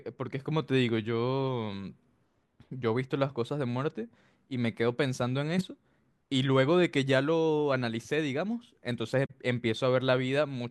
porque es como te digo, yo yo he visto las cosas de muerte y me quedo pensando en eso. Y luego de que ya lo analicé, digamos, entonces em- empiezo a ver la vida mucho